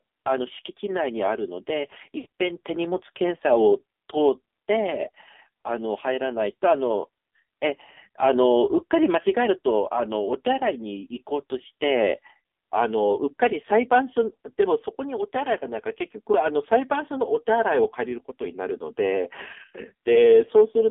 あの敷地内にあるので、一遍手荷物検査を通って、あの、入らないと、あの、え、あの、うっかり間違えると、あの、お手洗いに行こうとして、あの、うっかり裁判所、でもそこにお手洗いがないから、結局、あの、裁判所のお手洗いを借りることになるので、で、そうする